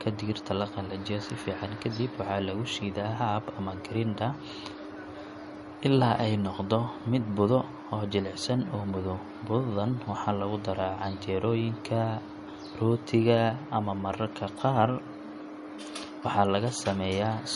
digirta la qalajiyo si fiican kadib waxaa lagu shiidaa haab ama grinder ilaa ay ka noqoto budo jilicsan oo madow. Budadan waxaa lagu daraa canjeerooyinka, rootiga ama mararka qaar waxaa laga sameeyaa